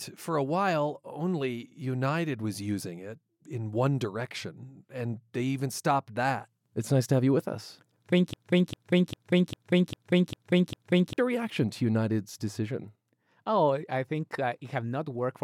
for a while, only United was using it in one direction, and they even stopped that. It's nice to have you with us. Thank your reaction to United's decision? Oh, I think uh, it have not worked